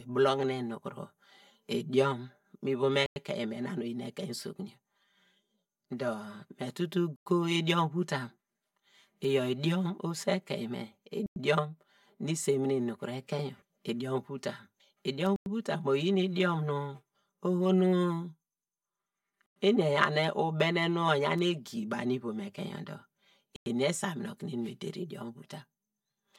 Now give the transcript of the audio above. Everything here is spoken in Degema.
ibulegnen nu kunu idion mi ivom ekun me na nu oyin ivom ekein usoku yor dor nu tutu go idion vutam, iyor idum oso ekein me, idiom nu iseminen nu ekein yor idiom votam, vutam oyin nu idiom nu oho nu eni eyan ubene nu oyan egi banu ivom ekein yor dor eni esamine okunu me der